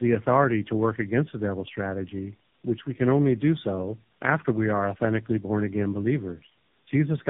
the authority to work against the devil's strategy, which we can only do so after we are authentically born again believers. Jesus